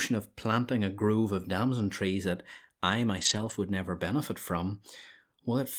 of planting a grove of damson trees that I myself would never benefit from, well, it